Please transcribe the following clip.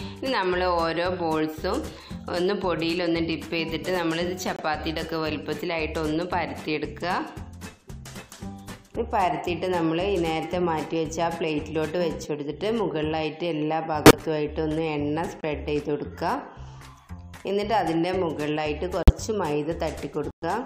ഇനി നമ്മൾ ഓരോ ബോൾസും ഒന്ന് പൊടിയിലൊന്ന് ഡിപ്പ് ചെയ്തിട്ട് ഇത് ചപ്പാത്തിയുടെ ഒക്കെ വലുപ്പത്തിലായിട്ട് ഒന്ന് പരത്തിയെടുക്കുക പരത്തിയിട്ട് നമ്മൾ ഈ നേരത്തെ മാറ്റി വെച്ച ആ പ്ലേറ്റിലോട്ട് വെച്ച് കൊടുത്തിട്ട് മുകളിലായിട്ട് എല്ലാ ഭാഗത്തുമായിട്ടൊന്ന് ഒന്ന് എണ്ണ സ്പ്രെഡ് ചെയ്ത് കൊടുക്കുക എന്നിട്ട് അതിൻ്റെ മുകളിലായിട്ട് കുറച്ച് മൈദ തട്ടി കൊടുക്കുക